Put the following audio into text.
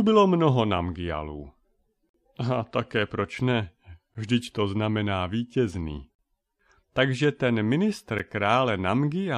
bylo mnoho Namgialů a také proč ne? Vždyť to znamená vítězný. Takže ten ministr krále Namgiala,